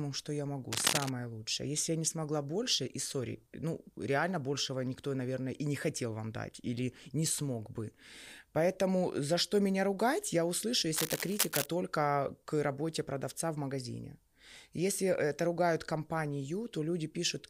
что я могу, самое лучшее. Если я не смогла больше, и сори, ну, реально большего никто, наверное, и не хотел вам дать, или не смог бы. Поэтому за что меня ругать, я услышу, если это критика только к работе продавца в магазине. Если это ругают компанию, то люди пишут,